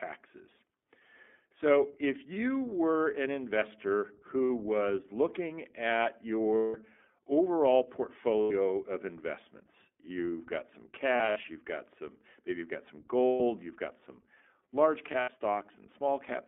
taxes. So, if you were an investor who was looking at your overall portfolio of investments, you've got some cash, you've got some, maybe you've got some gold, you've got some large cap stocks and small cap